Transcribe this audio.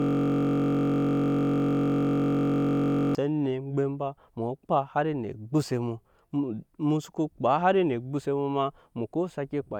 kpase anet eŋgbɛm be mu woo kpa har ne egbose mu mu soko kpa har ne gbose mu ma mu ko saka kpa